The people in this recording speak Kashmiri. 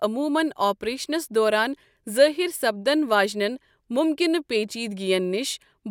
عموٗمن آپریشنس دوران ظٲہِرسپدن واجِنین مُمكنہٕ پیچیدگین نِش